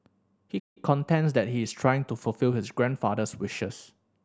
he contends that he is trying to fulfil his grandfather's wishes